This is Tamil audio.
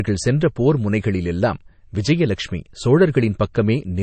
அவர்கள் சென்ற போர் முனைகளிளெல்லாம் விஜயலக்ஷ்மி சோழர்களின் பக்கமே